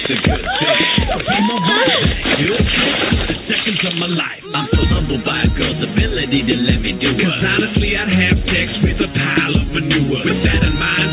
with the good thing. I'll be my money back. You okay? The seconds of my life. I'm so humbled by a girl's ability to let me do it. Cause honestly, I'd have sex with a pile of manure. With that in mind,